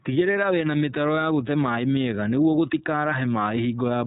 Tigĩrĩra wĩna mĩtaro ya gũte maĩĩ mĩega nĩguo gũtikaarahe maĩĩ hingo ya